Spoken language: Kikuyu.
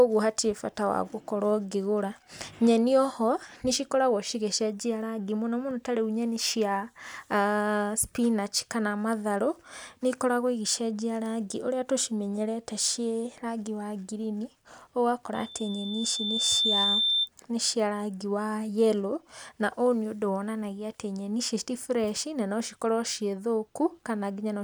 ũgũo hatĩrĩ bata wa gũkorwo ngĩgũra. Nyeni o ho nĩcikoragwo cigecenjia rangi mũno mũno tarĩu nyeni cia spinach kana matharũ nĩikoragwo igĩcenjia rangi ũrĩa tũcĩmenyerete cĩĩ rangi wa ngirini ũgakora atĩ nyeni ici ni cia rangi wa yellow na ũyũ nĩ ũndũ wonanagia atĩ nyeni ici ti fresh na no cikorwo cĩĩ thũkũ kana nocikorwo